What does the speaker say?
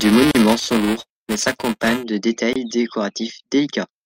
du monument sont lourds mais s'accompagnent de détails décoratifs délicats.